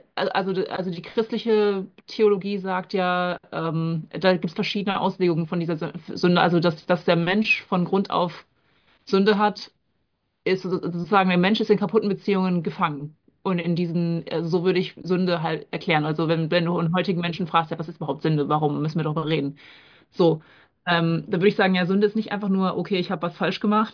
also, also die christliche Theologie sagt ja, ähm, da gibt es verschiedene Auslegungen von dieser Sünde, also dass, dass der Mensch von Grund auf Sünde hat ist so- sozusagen, der Mensch ist in kaputten Beziehungen gefangen. Und in diesen, äh, so würde ich Sünde halt erklären. Also wenn, wenn du einen heutigen Menschen fragst, ja, was ist überhaupt Sünde? Warum müssen wir darüber reden? So, ähm, da würde ich sagen, ja, Sünde ist nicht einfach nur, okay, ich habe was falsch gemacht.